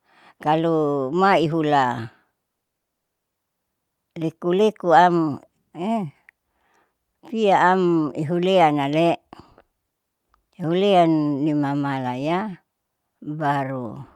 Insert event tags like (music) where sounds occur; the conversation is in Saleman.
(hesitation) kalo maihula lekulekuame'e piyaam ihuleanale. ihulea nimamalaya baru